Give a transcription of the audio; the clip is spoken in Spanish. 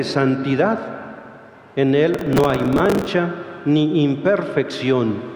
santidad. En Él no hay mancha ni imperfección,